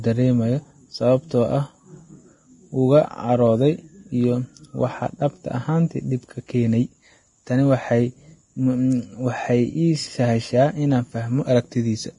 dareemayo, sababta uu uga carooday, iyo waxa dhab ahaantii dhibka keenay. Tani waxay ii sahlaysaa in aan fahmo aragtidiisa.